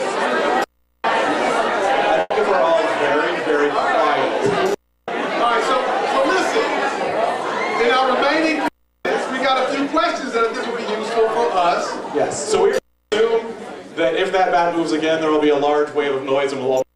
waiting this, we got a few questions that I think will be useful for us. Yes. So we assume that if that bat moves again, there will be a large wave of noise and we'll all